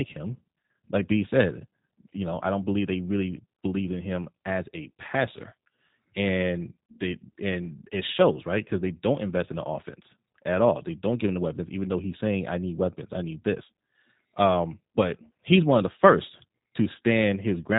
him, like B said, you know, I don't believe they really believed in him as a passer. And they and it shows, right? Because they don't invest in the offense at all. They don't give him the weapons, even though he's saying, I need weapons, I need this. Um, but he's one of the first to stand his ground